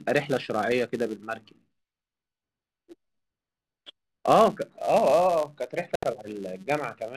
رحله شراعيه كده بالمركب اه ك... اه اه كانت رحله تبع الجامعه كمان